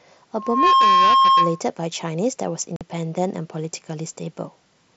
A booming area populated by Chinese that was independent and politically stable